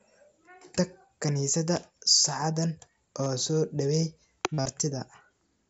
Tag kaniisadda saacadan oo soo dhaweey martida